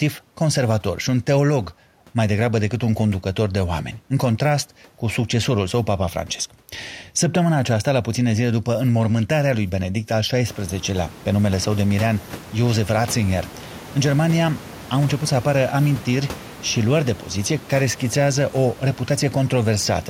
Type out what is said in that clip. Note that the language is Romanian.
conservator și un teolog mai degrabă decât un conducător de oameni, în contrast cu succesorul său, Papa Francesc. Săptămâna aceasta, la puține zile după înmormântarea lui Benedict al XVI-lea, pe numele său de Mirean Josef Ratzinger, în Germania au început să apară amintiri și luări de poziție care schițează o reputație controversată.